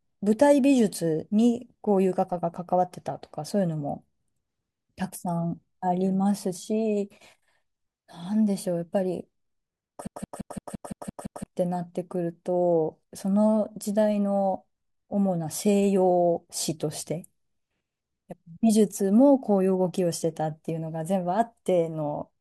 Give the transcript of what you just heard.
舞台美術にこういう画家が関わってたとか、そういうのもたくさんありますし、なんでしょう、やっぱりクてなってくると、その時代の主な西洋史として、美術もこういう動きをしてたっていうのが全部あっての、